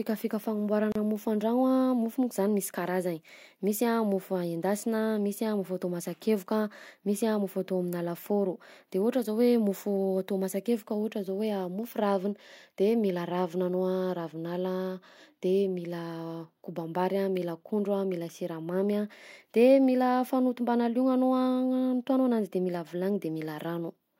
fikafika fagnamboarana mofo an-dragno a, mofo monko zany misy karazagny, misy a mofo a endasina, misy a mofo atao masa-kevoka, misy a mofo atao aminà lafaoro; de ohatra zao hoe mofo atao masa-kevoka ohatra zao hoe mofo ravina: de mila ravina anao a ravinala, de mila kobam-bary a, mila akondro a, mila siramamy a, de mila fanoto mbanà liogna anao agnatoanao ananjy de mila vilagny de mila rano.